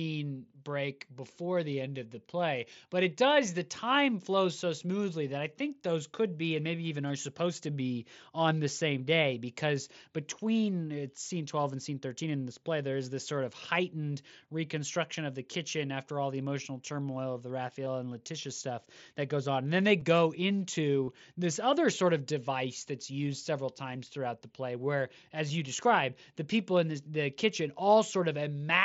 scene break before the end of the play, but it does the time flows so smoothly that I think those could be and maybe even are supposed to be on the same day because between uh, scene 12 and scene 13 in this play there is this sort of heightened reconstruction of the kitchen after all the emotional turmoil of the Rafael and Letitia stuff that goes on, and then they go into this other sort of device that's used several times throughout the play where, as you describe, the people in this the kitchen all sort of